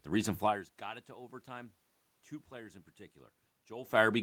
the reason Flyers got it to overtime, two players in particular. Joel Farabee